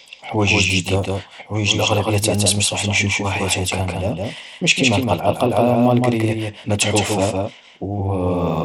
حوايج جديدة حوايج الأغلبية تع الناس مش رايحين يشوفوها حياتهم كاملة. مش كيما القلعة، القلعة مالقري متحوفة، و